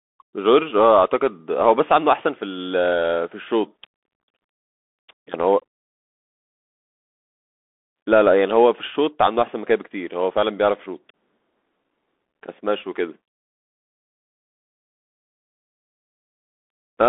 جورج اه اعتقد هو بس عنده احسن في ال- في الشوط يعني هو لا لا يعني هو في الشوط عنده احسن مكان بكتير هو فعلا بيعرف يشوط كسماش وكده اه